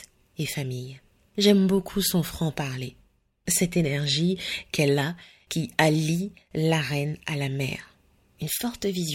et famille. J'aime beaucoup son franc-parler, cette énergie qu'elle a qui allie la reine à la mère. Une forte vision,